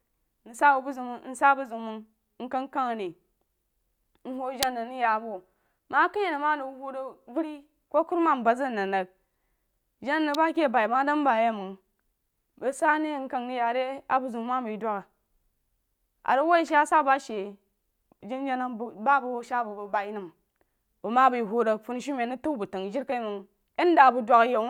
Nəng sah məng bu zam nəng sah məng ba zeun məng nkan kan rė nwuh jana nəng rig yah bo məng a kei nəng ma ziw wuher vəri ku kurumam bad zəng nəng rig jana nəng ba keh bai ma dan bah yeh məng bəng sah neí nkəng rig yah re a bu zeun ma bəi dəu a rig wuh shíí yah sah ba she janajana ma məng shaa bəng bəng bai nəm bəng ma bəi wuhur funishumen ríg tau bəng tag yen dah a bəng dəng a yau